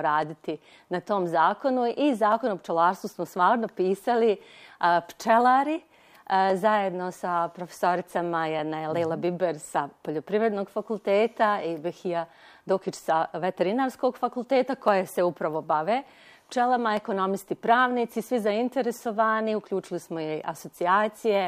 raditi na tom zakonu i zakon o pčelarstvu smo stvarno pisali e, pčelari e, zajedno sa profesoricama jedna je Leila Biber sa Poljoprivrednog fakulteta i Behija Dokić sa Veterinarskog fakulteta koje se upravo bave pčelama, ekonomisti, pravnici, svi zainteresovani, uključili smo i asocijacije,